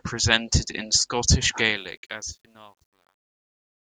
represented in Scottish Gaelic as Fionnlagh.